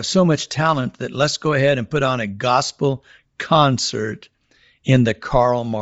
so much talent that let's go ahead and put on a gospel concert in the Karl